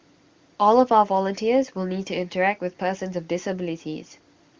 all of our volunteers will need to interact with persons of disabilities